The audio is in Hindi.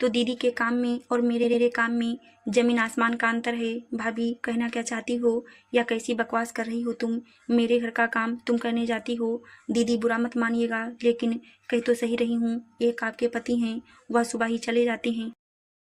तो दीदी के काम में और मेरे काम में ज़मीन आसमान का अंतर है भाभी कहना क्या चाहती हो या कैसी बकवास कर रही हो तुम मेरे घर का काम तुम करने जाती हो दीदी बुरा मत मानिएगा लेकिन कह तो सही रही हूँ एक आपके पति हैं वह सुबह ही चले जाते हैं